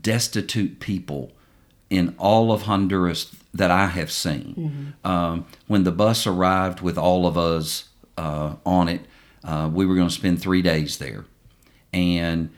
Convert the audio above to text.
destitute people in all of Honduras that I have seen. Mm-hmm. Um, when the bus arrived with all of us uh, on it, uh, we were going to spend three days there. And